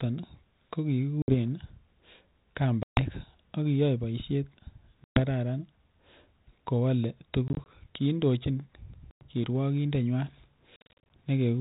ko kikuren kambaek ak kiyoe boisiet ne kararan ko wole tuguk kiindochin kiruokindenywa nekekuren